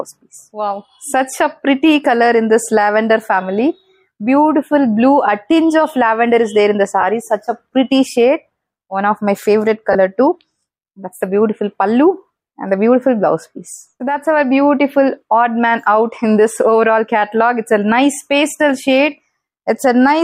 piece. Wow. Such a pretty color in this lavender family. Beautiful blue. A tinge of lavender is there in the sari. Such a pretty shade. One of my favorite color too. That's the beautiful pallu and the beautiful blouse piece. So that's our beautiful odd man out in this overall catalog. It's a nice pastel shade. It's a nice